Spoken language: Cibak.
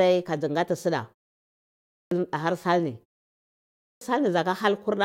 nzi kadzi ngati sida har salni sal ni dzaka har kulda